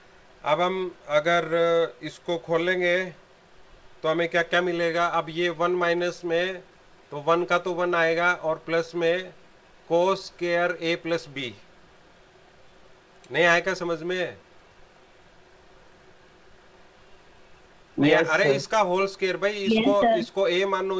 अब हम अगर इसको खोलेंगे तो हमें क्या क्या मिलेगा अब ये वन माइनस में तो वन का तो वन आएगा और प्लस में को स्केयर ए प्लस बी नहीं आएगा समझ में नहीं yes, अरे इसका होल स्केयर भाई इसको yes, इसको ए मानो